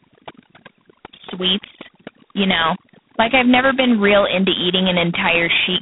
sweets, you know. Like I've never been real into eating an entire sheet